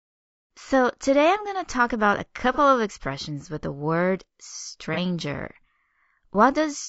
So, today I'm going to talk about a couple of expressions with the word stranger. What does